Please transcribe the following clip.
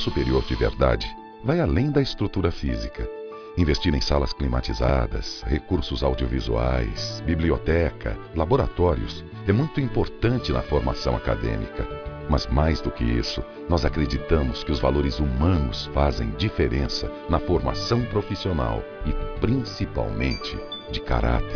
superior de verdade vai além da estrutura física. Investir em salas climatizadas, recursos audiovisuais, biblioteca, laboratórios é muito importante na formação acadêmica. Mas mais do que isso, nós acreditamos que os valores humanos fazem diferença na formação profissional e principalmente de caráter.